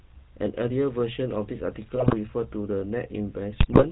an earlier version of this article referred to the net investment